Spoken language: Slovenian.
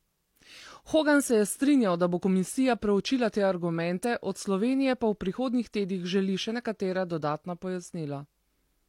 Hogan se je strinjal, da bo komisija preučila te argumente, od Slovenije pa v prihodnjih tednih želi še nekatera dodatna pojasnila.